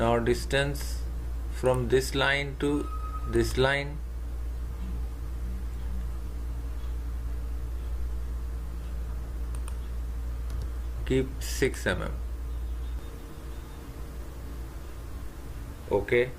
now distance from this line to this line keep 6 mm okay